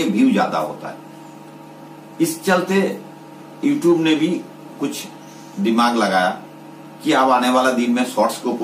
view ज्यादा होता है इस चलते यूट्यूब ने भी कुछ दिमाग लगाया कि आप आने वाला दिन में शॉर्ट्स के ऊपर